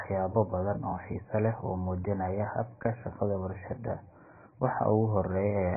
waxyaabo badan oo xiiso leh oo muujinaya habka shaqada warshadda. Waxa ugu horreeya ee